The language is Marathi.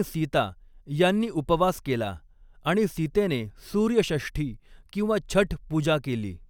सीता यांनी उपवास केला आणि सीतेने सूर्य षष्ठी किंवा छठ पूजा केली.